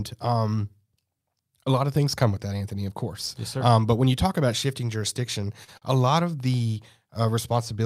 um, a lot of things come with that, Anthony, of course. Yes, sir. Um, but when you talk about shifting jurisdiction, a lot of the uh, responsibility